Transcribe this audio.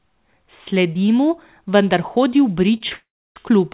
Sledim mu, vendar hodi v bridge klub.